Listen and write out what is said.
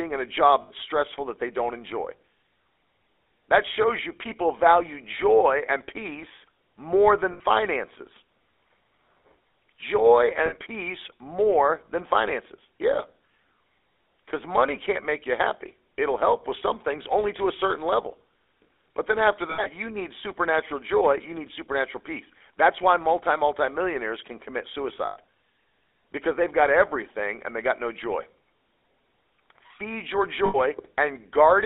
being in a job that's stressful that they don't enjoy. That shows you people value joy and peace more than finances. Joy and peace more than finances. Yeah. Because money can't make you happy. It'll help with some things only to a certain level. But then after that, you need supernatural joy, you need supernatural peace. That's why multi, multi millionaires can commit suicide because they've got everything and they got no joy. Feed your joy and guard